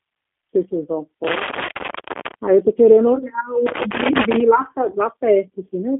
sei se o João pode. Aí eu tô querendo olhar um Airbnb lá, pra- lá perto, assim, né?